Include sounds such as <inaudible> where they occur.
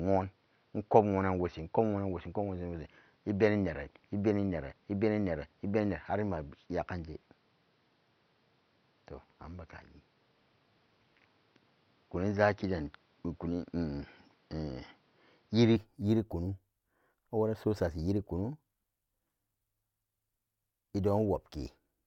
nwon inkop nwonan inwoshi, inkop nwonan inwoshi, inkop nwonan inwoshi i'beni neran, i'beni neran, i'beni neran, i'beni neran harma yagan je toh an bekagi kunun zaki den <hesitation> yiri-yiri kunu wora sosa shi yirikunu idon wobke